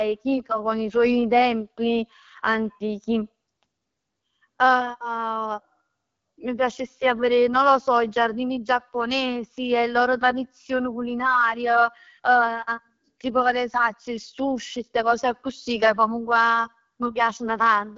con i suoi templi antichi. Mi piacess, non lo so, e ji 'a verè i giardini giapponesi, 'e loro tradizioni culinare. Tipo che ne sacc, il sushi, ste cos accussì ca comunque m' piaceno tanto